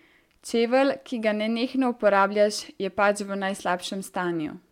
Čevelj, ki ga nenehno uporabljaš, je pač v najslabšem stanju.